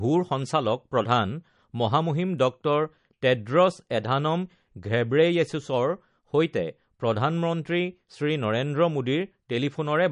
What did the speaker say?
হু ৰ সঞ্চালক প্ৰধান মহামহিম ড০ টেড্ৰছ এধানম ঘেব্ৰেয়েছুছৰ সৈতে প্ৰধানমন্ত্ৰী শ্ৰী নৰেন্দ্ৰ মোডীৰ টেলিফোনৰে